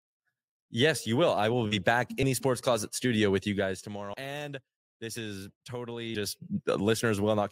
Yes, you will. I will be back in the Sports Closet studio with you guys tomorrow. And this is totally just listeners will not